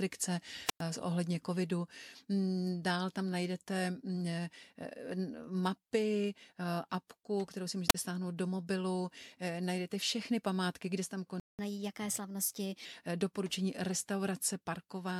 restrikce z eh, ohledně covidu. Mm, dál tam najdete mm, eh, mapy, eh, apku, kterou si můžete stáhnout do mobilu, najdete všechny památky, kde se tam konají jaké slavnosti, doporučení restaurace, parkování,